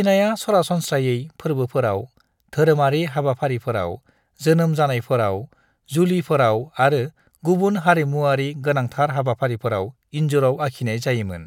आखिनाया सरासनस्रायै फोर्बोफोराव, धोरिमारि हाबाफारिफोराव, जोनोम जानायफोराव, जुलिफोराव आरो गुबुन हारिमुवारि गोनांथार हाबाफारिफोराव इन्जुराव आखिनाय जायोमोन।